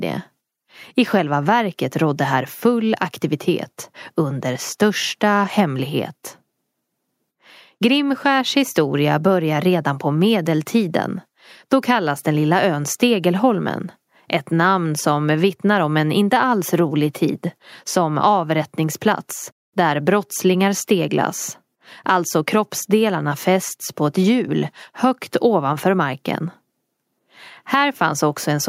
det. I själva verket rådde här full aktivitet under största hemlighet. Grimskärs historia börjar redan på medeltiden. Då kallas den lilla ön Stegelholmen. Ett namn som vittnar om en inte alls rolig tid som avrättningsplats där brottslingar steglas. Alltså kroppsdelarna fästs på ett hjul högt ovanför marken. Här fanns också en så